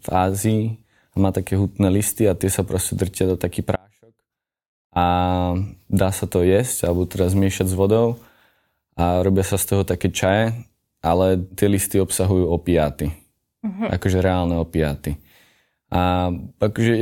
v Ázii a má také hutné listy a tie sa proste drtia do taký a dá sa to jesť alebo teda zmiešať s vodou a robia sa z toho také čaje ale tie listy obsahujú opiáty. Uh-huh. Mhm. Akože reálne opiáty. A akože